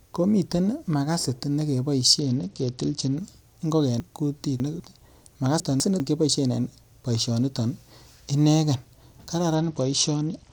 komitei makasiit nekepaisheen ketileen